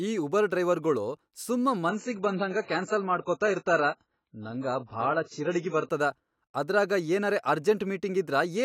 ಈ ಉಬರ್ ಡ್ರೈವರ್ಗೊಳು ಸುಮ್ಮ ಮನಸಿಗಿ ಬಂದ್ಹಂಗ ಕ್ಯಾನ್ಸಲ್ ಮಾಡ್ಕೊತ ಇರ್ತಾರ, ನಂಗ ಭಾಳ ಚಿರಡಿಗಿ ಬರ್ತದ, ಅದ್ರಾಗ ಏನರೇ ಅರ್ಜೆಂಟ್ ಮೀಟಿಂಗ್ ಇದ್ರ